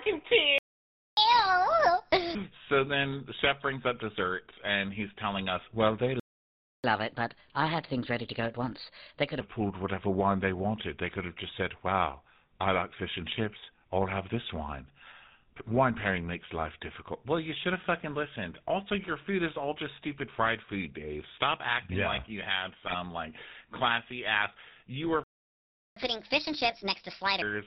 can tell. So then Chef brings up desserts and he's telling us, well, they love it, but I had things ready to go at once. They could have pulled whatever wine they wanted. They could have just said, wow, I like fish and chips. I'll have this wine wine pairing makes life difficult. Well, you should have fucking listened. Also, your food is all just stupid fried food, Dave. Stop acting yeah. like you had some like classy ass. You were putting fish and chips next to sliders,